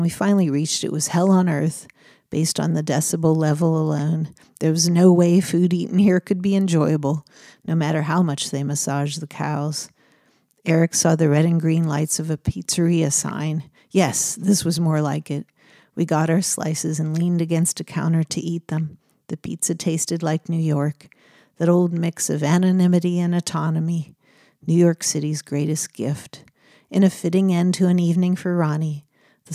we finally reached it, was hell on earth based on the decibel level alone. There was no way food eaten here could be enjoyable, no matter how much they massaged the cows. Eric saw the red and green lights of a pizzeria sign. Yes, this was more like it. We got our slices and leaned against a counter to eat them. The pizza tasted like New York, that old mix of anonymity and autonomy, New York City's greatest gift. In a fitting end to an evening for Ronnie, the